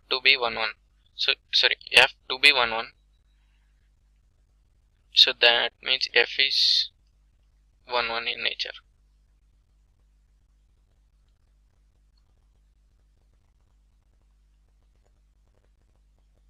to be 1 1 so sorry f to be 1 1 so that means f is 1 1 in nature